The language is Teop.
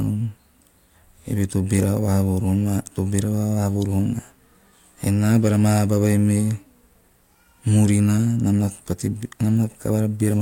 nom. Eve to beera vavaha voro ma enaa bara maa aba vai me murina, nam na pate kavara beera